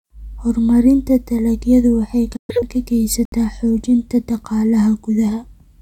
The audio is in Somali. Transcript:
Horumarinta dalagyadu waxay gacan ka geysataa xoojinta dhaqaalaha gudaha.